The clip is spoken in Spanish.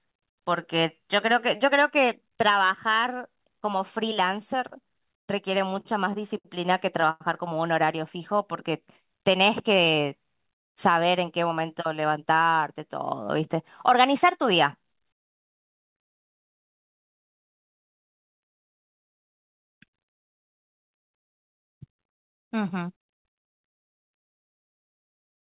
porque yo creo que, yo creo que trabajar como freelancer requiere mucha más disciplina que trabajar como un horario fijo, porque tenés que saber en qué momento levantarte, todo, ¿viste? Organizar tu día. Ajá.